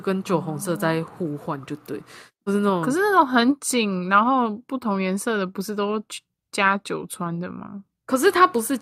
跟酒红色在互换，就对，就是那种。可是那种很紧，然后不同颜色的不是都加酒穿的吗？可是他不是